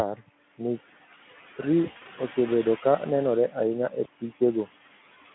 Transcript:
Ms. Ri osebedo ka nenore ahinya e pichego.